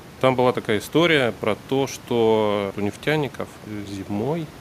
Там была такая история про то, что у нефтяне пряников э, зимой